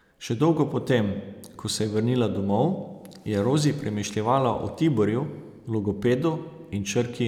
Še dolgo po tem, ko se je vrnila domov, je Rozi premišljevala o Tiborju, logopedu in črki